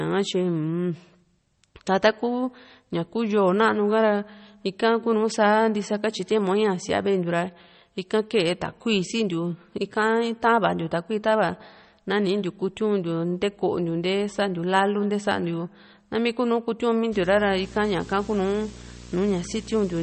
ña´ha tyi uu-m tá taku ña kuu yóo nanu ka ra ika kuunú sa ntisa katyi tiempo ii´a síaa ve´e ntiu ra ika kee takui sintiu ika taan vaantiu takui tava ná nintiu kutiuntiu nté kontiu nté santiu lalu nte santiu nami kunu kutiunmi ntiura rá ika ñaka kú´nuu nu´ña sitiuntiu